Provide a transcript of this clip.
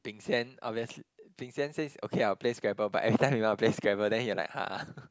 Bing-Xian obvious Bing-Xian says okay I'll play scrabble but every time we want to play scrabble then he like !huh!